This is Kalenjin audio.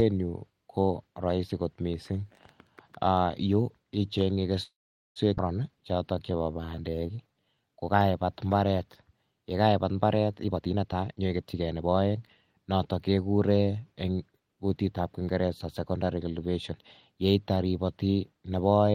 kokwenyu ko rahisi kot mising, um yu ichenge keswek kororon ii, chotok chebo bandek ii ko kaibat imbaret, ye kaibat imbaret, ibati ne tai nyeiketyikei nebo aeng notok kekure eng kutitab kingereza secondary cultivations, yeitar iboti nebo